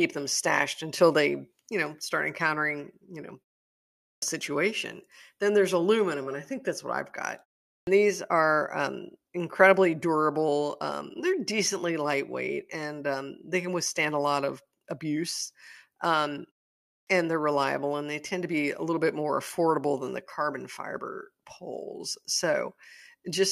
them stashed until they, you know, start encountering, you know, situation. Then there's aluminum, and I think that's what I've got. And these are um, incredibly durable. Um, they're decently lightweight, and um, they can withstand a lot of abuse. Um, and they're reliable, and they tend to be a little bit more affordable than the carbon fiber poles. So, just